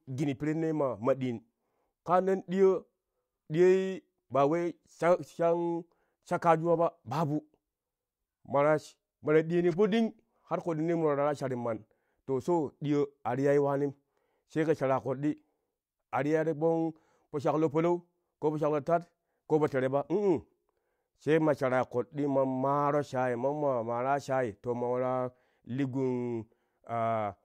gini pirennee ma ɗiin kaa men ɗiyo, diyo ba wai shan sha sha kajuwa ba babu mara mara diyoni po ɗing har koɗɗi ye muro ta waraa sharinman to so ɗiyo a ti yai waanim sai ƙɛ sharaa koddi a ti yai po shaklo palau ko po shaklo tat ko po tere ba uu sai ma saraa koddi man maaro shaai mammaa maaraa shaai to man waraa li gun